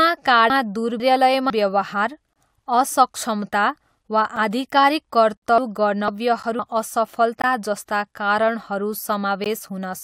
कार्यालयमा दुर्व्यवहार, असक्षमता, वा आधिकारिक कर्तव्यहरू गर्न असफलता जस्ता कारणहरू समावेश हुन